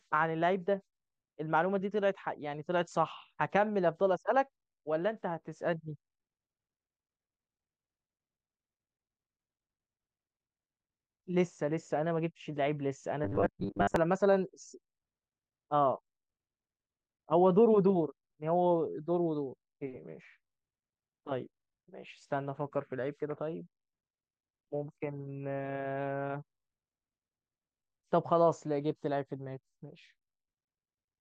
عن اللعيب ده المعلومه دي طلعت حق يعني طلعت صح هكمل افضل اسالك ولا انت هتسالني لسه لسه انا ما جبتش اللعيب لسه انا دلوقتي مثلا مثلا س- اه هو دور ودور يعني هو دور ودور اوكي ماشي طيب ماشي استنى افكر في لعيب كده طيب ممكن آه... طب خلاص لا جبت لعيب في دماغي ماشي